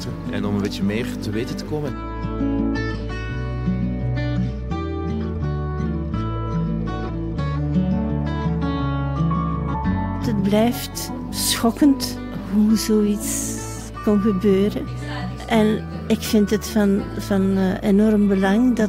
en om een beetje meer te weten te komen. Het blijft schokkend hoe zoiets kon gebeuren. En ik vind het van, van eh, enorm belang dat